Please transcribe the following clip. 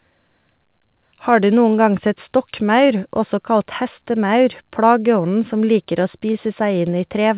Har du noen gang sett stokkmaur, også kalt hestemaur, plageånden som liker å spise seg inn i